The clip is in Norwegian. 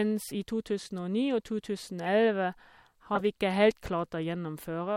Mens i to tusen og ni og to tusen og elleve har vi ikke helt klart å gjennomføre.